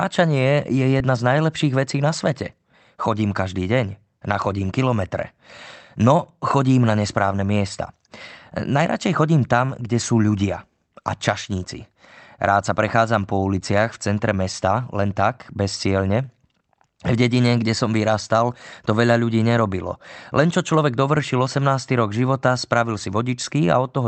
kráčanie je jedna z najlepších vecí na svete. Chodím každý deň, nachodím kilometre. No, chodím na nesprávne miesta. Najradšej chodím tam, kde sú ľudia a čašníci. Rád sa prechádzam po uliciach v centre mesta, len tak, bezcielne, v dedine, kde som vyrastal, to veľa ľudí nerobilo. Len čo človek dovršil 18. rok života, spravil si vodičský a od toho